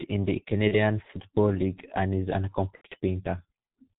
in the Canadian Football League and is an accomplished painter.